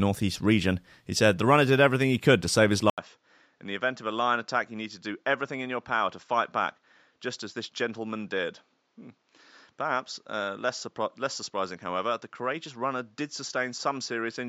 Northeast region, he said, The runner did everything he could to save his life. In the event of a lion attack, you need to do everything in your power to fight back, just as this gentleman did. Hmm. Perhaps uh, less, surpri- less surprising, however, the courageous runner did sustain some serious